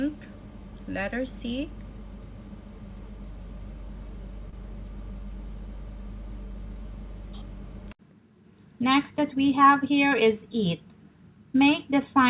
letter C. Next that we have here is eat. Make the sign